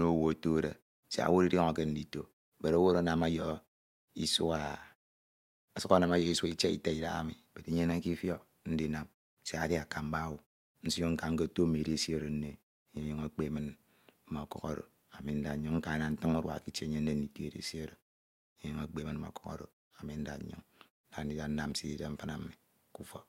owu otode siak owu oro idiọñọke ndito bedowu oro anam ọyọhọ isua ọsuk anam ọyọhọ isua itiata idahaemi bedinyenekke ifiọk ndinam siak edi akamba owu. Nsinyuñ nka nkoto mme edesi oro, enye ọnyuñ ekpe min mme ọkuk oro, ami nnyuñ nda nyuñ nka ana atiñ urua kitie oro enye ọnyuñ ekpe min o̱kuk oro mmen nda nyoñ nda ndinam sidide mfina mini k’ufọk